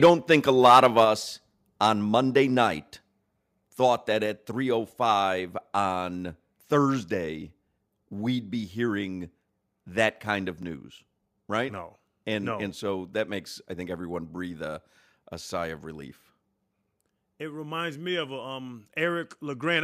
don't think a lot of us on Monday night thought that at 3.05 on Thursday, we'd be hearing that kind of news, right? No. And, no. and so that makes, I think, everyone breathe a, a sigh of relief. It reminds me of um, Eric Legrand.